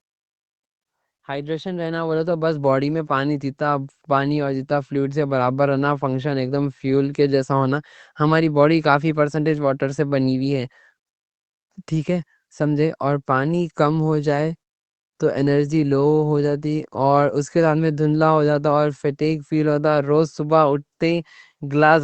ہائیڈریشن رہنا بولے تو بس باڈی میں پانی جتنا اور فلوئڈز جتنا برابر رہنا، فنکشن اکدم فیول کے جیسا ہونا۔ ہماری باڈی کافی پرسنٹیج واٹر سے بنی وی ہے، ٹھیک ہے سمجھے۔ پانی کم ہو جائے تو انرجی لو ہو جاتی، اور ساتھ میں دھندلا ہو جاتا اور فٹیگ فیل ہوتا۔ روز صبح اٹھتے گلاس